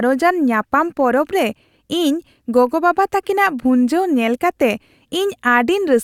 ᱜᱷᱟᱨᱚᱸᱡᱽ ᱟᱱ ᱧᱟᱯᱟᱢ ᱯᱚᱨᱚᱵ ᱨᱮ ᱤᱧ ᱜᱚᱜᱚᱼᱵᱟᱵᱟ ᱛᱟᱹᱠᱤᱱᱟ ᱵᱷᱩᱡᱟᱹᱣ ᱧᱮᱞ ᱠᱟᱛᱮ ᱤᱧ ᱟᱹᱰᱤᱧ